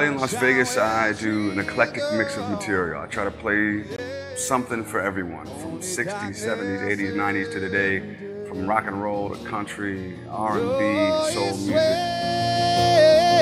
in Las Vegas, I do an eclectic mix of material. I try to play something for everyone, from 60s, 70s, 80s, 90s to today, from rock and roll to country, R&B, soul music.